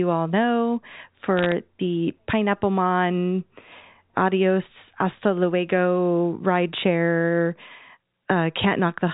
you all know, for the Pineapple Mon Adios Hasta Luego ride uh, Can't Knock the